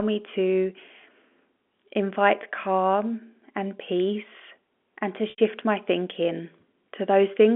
me to invite calm and peace, and to shift my thinking to those things